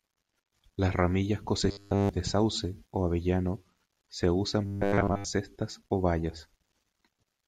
Las ramillas cosechadas de sauce o avellano se usan para tramar cestas o vallas.